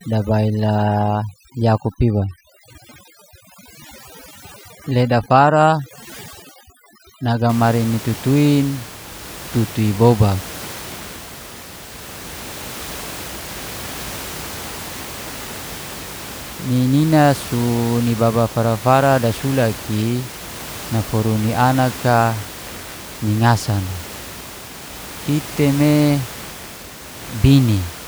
dabail yakup iwa, le dafara nagamari ni tutuin tutu i bobak. Nina si ni baba fara-fara dasulak i naforu ni anak a ni ngasan a kiti me bini.